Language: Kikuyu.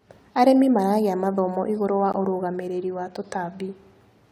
Arĩmi maragia mathomo igũrũ wa ũrugamĩrĩri wa tũtambi.